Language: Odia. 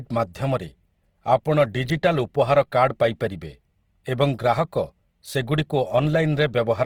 ମାଧ୍ୟମରେ ଆପଣ ଡିଜିଟାଲ୍ ଉପହାର କାର୍ଡ଼ ପାଇପାରିବେ, ଏବଂ ଗ୍ରାହକ ସେଗୁଡ଼ିକୁ ଅନ୍‌ଲାଇନ୍‌‌ରେ ବ୍ୟବହାର